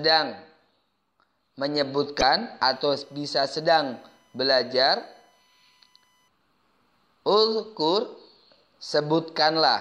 sedang menyebutkan atau bisa sedang belajar ulkur sebutkanlah